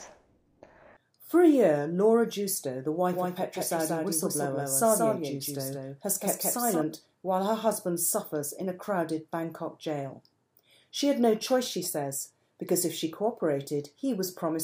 For a year, Laura Justo, the wife of Petro Saudi whistleblower Xavier Justo, has kept silent while her husband suffers in a crowded Bangkok jail. She had no choice, she says, because if she cooperated, he was promised